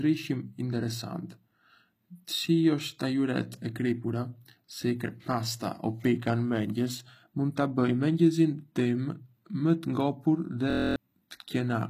ndryshim interesant. Të shijosh tajurett e kripura si pasta o pica në mëngjes mund ta bëjë mëngjesin tim më të ngopur dhe të kënaqshëm.